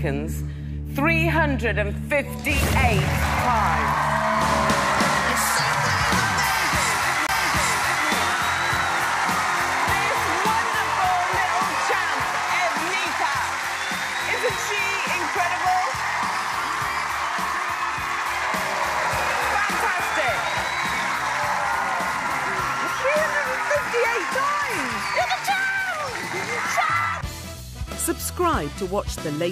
seconds 358 times. Subscribe to watch the